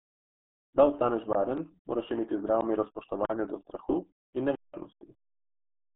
Da ostaneš varen, moraš imeti zdravo mero spoštovanja do strahu in nevarnosti.